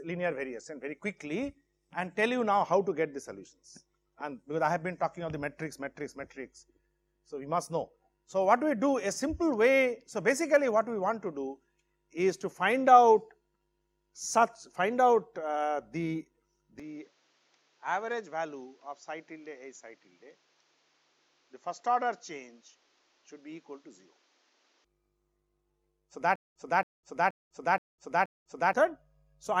linear variation very quickly and tell you now how to get the solutions. And because I have been talking of the matrix, matrix, matrix. So, we must know. So, what we do a simple way, so basically what we want to do is to find out such find out uh, the, the average value of psi tilde A psi tilde, the first order change should be equal to 0. So, that method. So, I